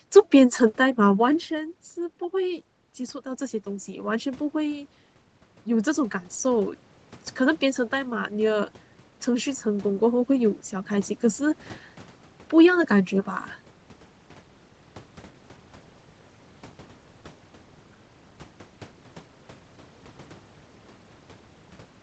做编程代码完全是不会接触到这些东西，完全不会有这种感受。可能编程代码你的程序成功过后会有小开心，可是不一样的感觉吧？